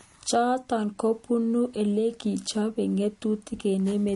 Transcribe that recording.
Chotok kobunu olekichope ngatutik eng emet